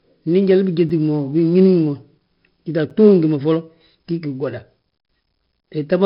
ndi jali bijetig mo, nñínig mo, tita gtuug gi ma foloŋ gii ggí gwoda, gta ma